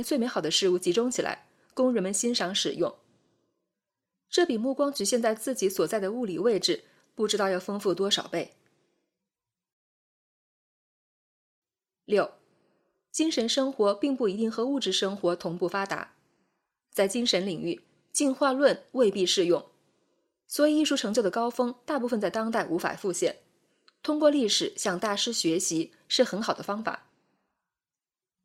最美好的事物集中起来，供人们欣赏使用。这比目光局限在自己所在的物理位置，不知道要丰富多少倍。六，精神生活并不一定和物质生活同步发达，在精神领域，进化论未必适用，所以艺术成就的高峰，大部分在当代无法复现。通过历史向大师学习是很好的方法。